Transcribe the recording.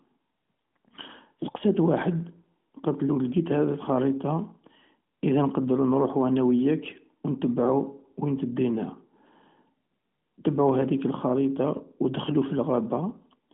سقسات واحد قالت لو القيت هاذ الخريطة، اذا نقدرو نروحو انا واياك نتبعو وين تدينا، تبعو هذيك الخريطة ودخلو للغابة،